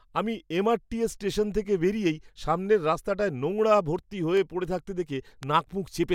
আমি M. R. T. S station থেকে বেরিয়েই সামনে রাস্তাটায় নোংরা ভর্তি হয়ে পড়ে থাকতে দেখে নাকমুখ চেপে